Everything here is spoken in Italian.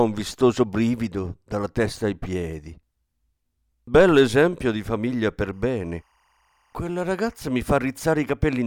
un vistoso brivido dalla testa ai piedi. Bel esempio di famiglia per bene. Quella ragazza mi fa rizzare i capelli in